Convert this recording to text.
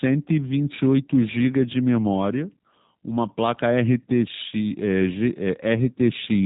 Cento e e vinte e oito gigas de memória, uma placa RTX, é, G- é, RTX